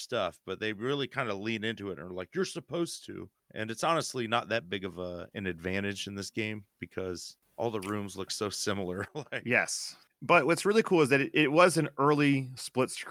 stuff, but they really kind of lean into it and are like, you're supposed to. And it's honestly not that big of a, an advantage in this game because all the rooms look so similar. like, yes. But what's really cool is that it, it was an early split